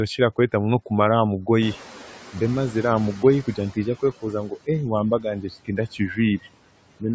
kweta ngu n'okumara aha mugooyi, mbe mazire aha mugooyi kugira ntiija kwefuza ngu ngu aha mbaga yaangye eki tindakijwire, mbe